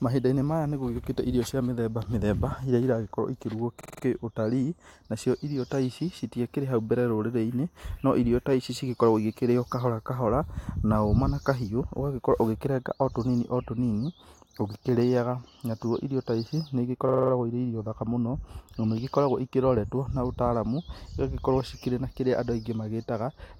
Mahinda-inĩ maya nĩ gũkĩte irio cia mĩthemba mĩthemba irĩa iragĩkorwo ikĩrugwo kĩũtari. Nacio irio ta ici citiakirĩ ha u mbere rũrĩrĩ-inĩ no irio ta ici cigĩkoragwo ikĩrĩyo kahora kahora na hũma na kahiũ. Ũgagĩkorwo ũkĩrenga o tũnini tũnini ũgĩkĩrĩyaga. Na tuũ irio ta ici ikoragwo irĩ irio thaka mũno na nĩigĩkoragwo iroretwo na ũtaramu igagĩkorwo cikĩrĩ na kĩrĩa andũ aingĩ magĩtaga